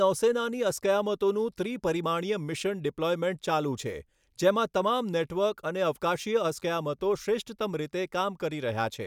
નૌસેનાની અસ્કયામતોનું ત્રી પરિમાણીય મિશન ડિપ્લોયમેન્ટ ચાલુ છે જેમાં તમામ નેટવર્ક અને અવકાશીય અસ્કયામતો શ્રેષ્ઠત્તમ રીતે કામ કરી રહ્યા છે.